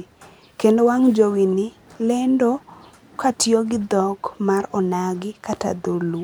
TV,kendo wang' jowini lendo katiyo gi dhok mar onagi kata dholuo.